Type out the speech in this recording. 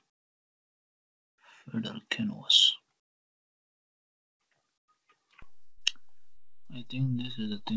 further canvas I think this is the thing